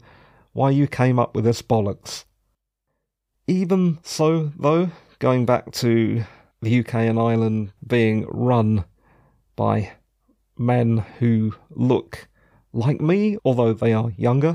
why you came up with this bollocks. Even so, though, going back to the UK and Ireland being run by men who look like me, although they are younger